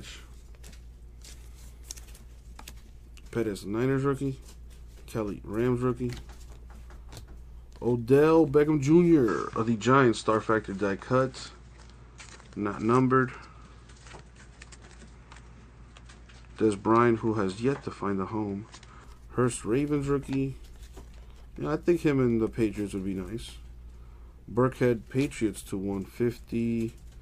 Pettis Niners rookie, Kelly Rams rookie, Odell Beckham Jr. of the Giants Star Factor die cut, not numbered. Dez Bryant, who has yet to find a home. Hurst Ravens rookie. Yeah, I think him and the Patriots would be nice. Burkhead Patriots to 150.